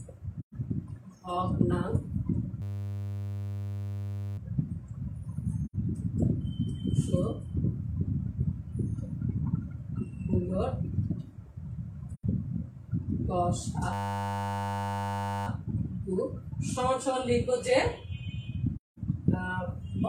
হক না সমান সমান লিখবো যে